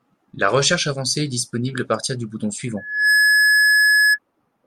La recherche avancée est disponible à partir du bouton suivant